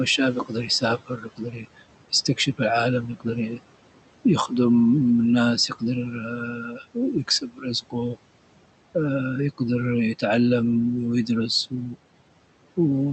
شاب يقدر يسافر، يقدر يستكشف العالم، يقدر يخدم الناس، يكسب رزقه، يقدر يتعلم يدرس